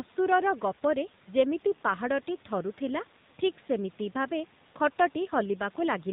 ଅସୁରର ଗପରେ ଯେମିତି ପାହାଡ଼ଟି ଥରୁଥିଲା, ଠିକ୍ ସେମିତି ଭାବେ ଖଟଟି ହଲିବାକୁ ଲାଗିଲା